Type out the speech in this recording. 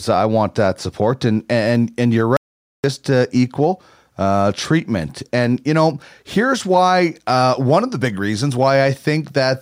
I want that support. And and and you're right, just equal uh, treatment. And, you know, here's why uh, one of the big reasons why I think that